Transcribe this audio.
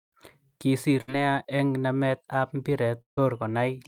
Kisir nea eng namet ab mbiret tor konai